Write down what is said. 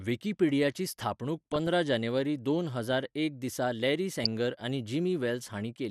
विकिपीडियाची स्थापणूक पंदरा जानेवारी दोन हजार एक दिसा लॅरी सँगर आनी जिमी वेल्स हांणी केली.